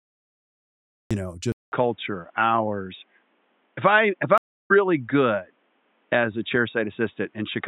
you know, just culture, hours. If I if I'm really good as a chairside assistant in